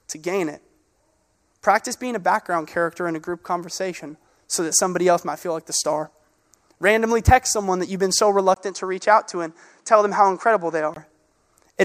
to gain it. Practice being a background character in a group conversation so that somebody else might feel like the star. Randomly text someone that you've been so reluctant to reach out to and tell them how incredible they are.